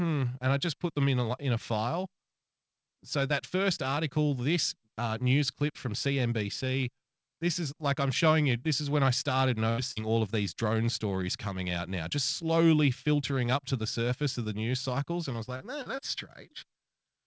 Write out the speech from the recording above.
hmm, and I just put them in a, in a file. So that first article, this uh, news clip from CNBC, this is like I'm showing you, this is when I started noticing all of these drone stories coming out now, just slowly filtering up to the surface of the news cycles. And I was like, no, that's strange.